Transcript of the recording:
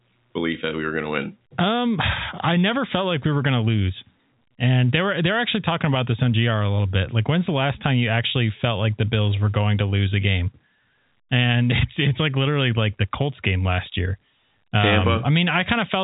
belief that we were going to win? Um, I never felt like we were going to lose. And they were they are actually talking about this on GR a little bit. Like, when's the last time you actually felt like the Bills were going to lose a game? And it's it's like literally like the Colts game last year. Um, Tampa. I mean, I kind of felt